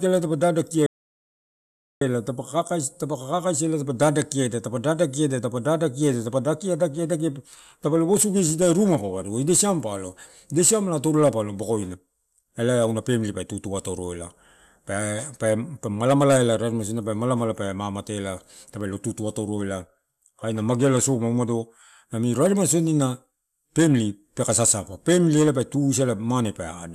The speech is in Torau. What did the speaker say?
dapa dadaki eda, dapa dadakia, dadakiaeda dapa dakia, dakia, dakia, tape lo uosu gesi, ida siamelaai atorolai pa lo aloa, ela auna pemili pe tu atoro ela eh pe mala mala ela, raremai sodina, malamala pe mamata teola tape lo tutu atoro ela. Kaina mageala soma, umado raremai sodia pemili peka sasaka. Pemili ela patuisala, mane pe ana